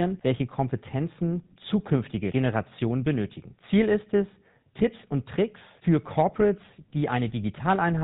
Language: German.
welche Kompetenzen zukünftige Generationen benötigen. Ziel ist es, Tipps und Tricks für Corporates, die eine Digitaleinheit